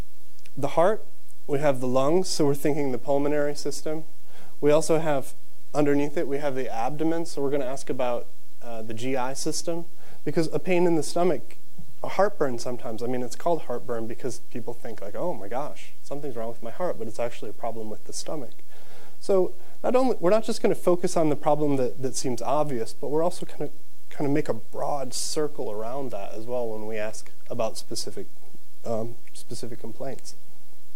the heart, we have the lungs, so we're thinking the pulmonary system. We also have underneath it, we have the abdomen, so we're going to ask about uh, the GI system because a pain in the stomach, a heartburn sometimes, I mean, it's called heartburn because people think, like, oh my gosh, something's wrong with my heart, but it's actually a problem with the stomach. So not only, we're not just going to focus on the problem that, that seems obvious, but we're also going to kind of make a broad circle around that as well when we ask about specific, um, specific complaints.